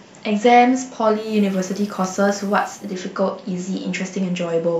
exams Poly University courses what's difficult easy interesting enjoyable